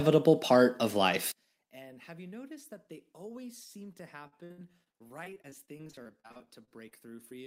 inevitable part of life. And have you noticed that they always seem to happen right as things are about to break through for you?